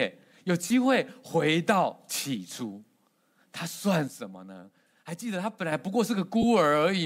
有机会回到起初。他算什么呢？还记得他本来不过是个孤儿而已